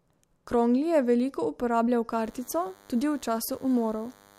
Krongli je veliko uporabljal kartico, tudi v času umorov.